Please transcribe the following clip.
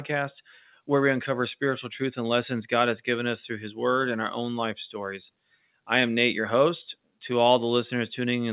podcast, where we uncover spiritual truth and lessons God has given us through His Word and our own life stories. I am Nate, your host. To all the listeners tuning in